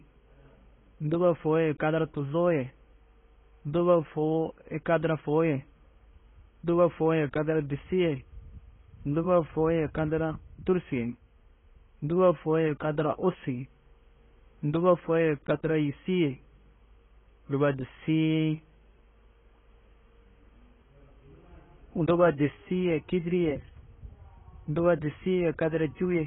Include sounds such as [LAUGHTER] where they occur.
dûba fôu ye kadara tuzoo ye, dûba fôu [HESITATION] ye kadara fôu ye, dûba fôu ye kadara disii ye, dûba fôu ye kadara tûrusu ye, dûba fôu ye kadara ussu ye, dûba fôu ye kadara yîsii ye, dûba disii. Dûba disii ye kîdiri ye, dûba disii ye kadara cûu ye,